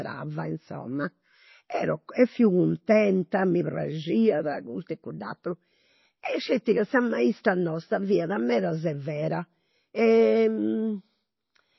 brava, insoma. Ero, fiu contenta, mi praxiat e custu e cudd'aturu. E sceti ca sa nostra fiat meda severa,